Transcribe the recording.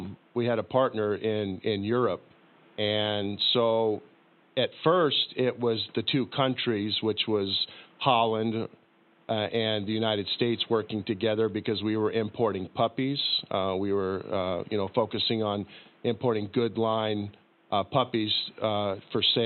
we had a partner in in Europe and so at first, it was the two countries, which was Holland uh, and the United States, working together because we were importing puppies. Uh, we were, uh, you know, focusing on importing good line uh, puppies uh, for sale